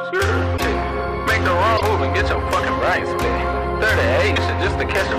skirt. shit. Make the wrong move and get your fucking brain split. 38 special just to catch the